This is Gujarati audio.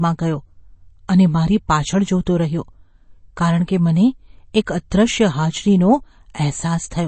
ગયો અને મારી પાછળ જોતો રહ્યો કારણ કે મને એક અદૃશ્ય હાજરીનો અહેસાસ થયો.